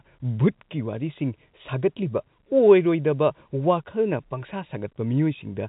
ꯚꯨꯠꯀꯤ ꯋꯥꯔꯤꯁꯤꯡ ꯁꯥꯒꯠꯂꯤꯕ ꯑꯣꯏꯔꯣꯏꯗꯕ ꯋꯥꯈꯜꯅ ꯄꯪꯁꯥ-ꯁꯥꯒꯠꯄ ꯃꯤꯑꯣꯏꯁꯤꯡꯗ